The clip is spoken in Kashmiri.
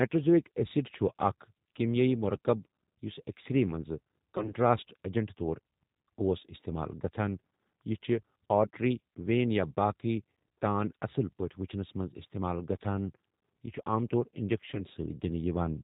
میٹرِزویِک اسیڈ چھُ اَکھ کیٖمیٲیی مُرَکَب یُس اؠکسرے مَنٛز کَنٹراسٹ اَجَنٹ طور اۄس اِستِمال گَژھان یہِ چھُ آرٹری، ویٖن یا باقی تان اصل پٲتھؠ وُچھنَس مَنٛز اِستِمال گَژھان یہِ چھُ عام طور اِنجَکشَن سٟتؠ دِنہٕ یِوان.